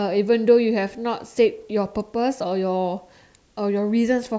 uh even though you have not state your purpose or your reasons for